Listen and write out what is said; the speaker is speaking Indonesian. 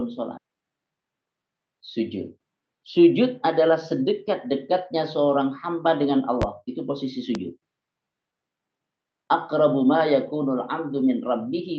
sholat. Sujud. Sujud adalah sedekat-dekatnya seorang hamba dengan Allah. Itu posisi sujud. Akrabu ma yakunul amdu min rabbihi